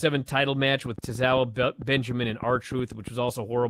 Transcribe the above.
title match with Tozawa, Be- Benjamin, and R-Truth, which was also horrible.